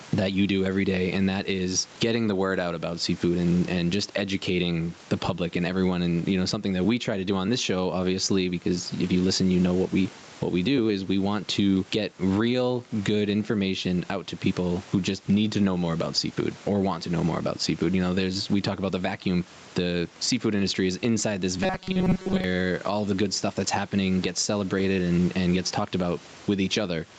that you do every day and that is getting the word out about seafood and and just educating the public and everyone and you know something that we try to do on this show obviously because if you listen you know what we what we do is we want to get real good information out to people who just need to know more about seafood or want to know more about seafood. You know, there's we talk about the vacuum. The seafood industry is inside this vacuum where all the good stuff that's happening gets celebrated and, and gets talked about with each other,